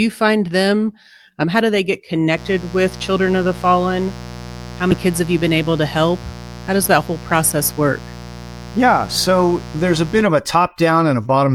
you find them? Um, how do they get connected with Children of the Fallen? How many kids have you been able to help? How does that whole process work? Yeah, so there's a bit of a top down and a bottoms